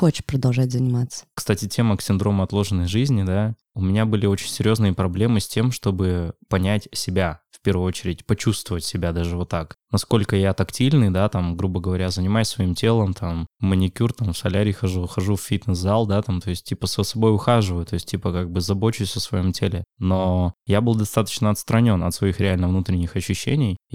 хочешь продолжать заниматься. Кстати, тема к синдрому отложенной жизни, да, у меня были очень серьезные проблемы с тем, чтобы понять себя в первую очередь почувствовать себя даже вот так. Насколько я тактильный, да, там, грубо говоря, занимаюсь своим телом, там, маникюр, там, в солярий хожу, хожу в фитнес-зал, да, там, то есть, типа, со собой ухаживаю, то есть, типа, как бы забочусь о своем теле. Но я был достаточно отстранен от своих реально внутренних ощущений, и